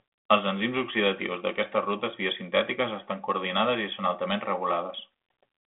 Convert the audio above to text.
Els enzims oxidatius d'aquestes rutes biosintètiques estan coordinades i són altament regulades.